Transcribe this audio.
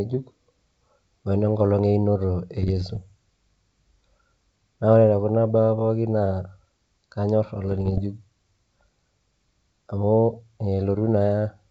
ngejuk, onenkolong einoto e yesu. naa ore te kuna baa pookin naa kanyor oleng iji. amu elotu naa